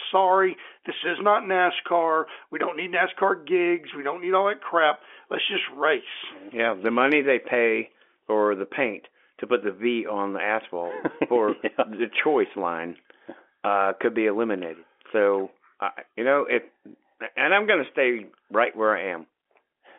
Sorry, this is not NASCAR. We don't need NASCAR gigs. We don't need all that crap. Let's just race. Yeah, the money they pay or the paint to put the V on the asphalt for yeah. the choice line uh, could be eliminated. So, uh, you know, if and I'm going to stay right where I am